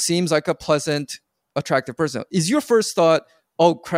seems like a pleasant, attractive person. Is your first thought, oh crap?